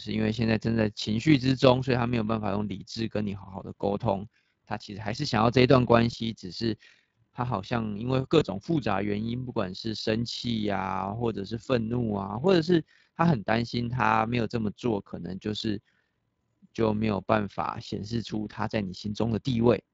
是因为现在正在情绪之中，所以他没有办法用理智跟你好好的沟通。他其实还是想要这一段关系，只是他好像因为各种复杂原因，不管是生气呀，或者是愤怒啊，或者是他很担心他没有这么做，可能就是就没有办法显示出他在你心中的地位，